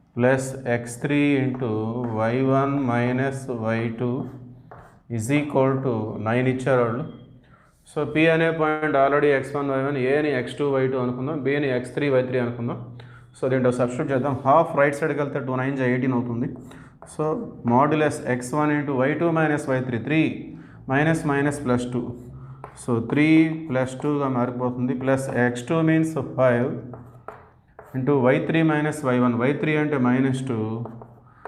plus x three into y one minus y two is equal to nine ఇచ్చారు వాళ్ళు so P అనే point already x one y one ఏని x two y two అనుకుందాం బిని x three y three అనుకుందాం so దీంట్లో substitute చేద్దాం half right సైడ్కి వెళ్తే టూ నైన్ ఎయిటీన్ అవుతుంది so modulus x one into y two minus y three three minus minus plus two so three plus టూగా మారిపోతుంది plus x two means five into y three minus y one y three అంటే minus two